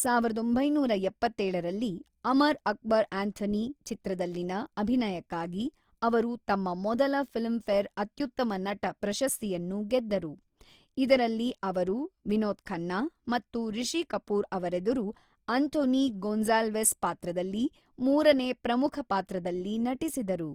ಸಾವಿರದ ಒಂಬೈನೂರ ಎಪ್ಪತೇಳರಲ್ಲಿ, ಅಮರ್ ಅಕ್ಬರ್ ಆಂಥೋನಿ ಚಿತ್ರದಲ್ಲಿನ ಅಭಿನಯಕ್ಕಾಗಿ ಅವರು ತಮ್ಮ ಮೊದಲ ಫಿಲ್ಮ್ ಫೇರ್ ಅತ್ಯುತ್ತಮ ನಟ ಪ್ರಶಸ್ತಿಯನ್ನು ಗೆದ್ದರು; ಇದರಲ್ಲಿ ಅವರು ವಿನೋದ್ ಖನ್ನಾ ಮತ್ತು ರಿಷಿ ಕಪೂರ್ ಅವರೆದರು ಆಂಥೋನಿ ಗೊನ್ಸಾಲ್ವೆಸ್ ಪಾತ್ರದಲ್ಲಿ ಮೂರನೇ ಪ್ರಮುಖ ಪಾತ್ರದಲ್ಲಿ ನಟಿಸಿದರು.